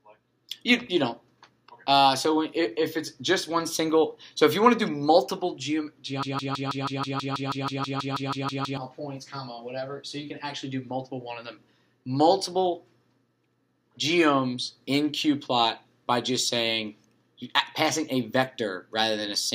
you, you don't. Uh, so if it's just one single, so if you want to do multiple geom geometries, comma, points, comma, whatever. So you can actually do multiple one of them, multiple geoms in qplot by just saying, passing a vector rather than a